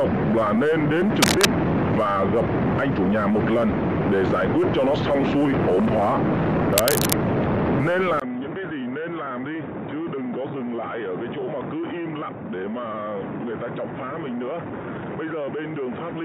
lộc là nên đến trực tiếp và gặp anh chủ nhà một lần để giải quyết cho nó xong xuôi ổn thỏa đấy nên làm những cái gì nên làm đi chứ đừng có dừng lại ở cái chỗ mà cứ im lặng để mà người ta chọc phá mình nữa bây giờ bên đường pháp lý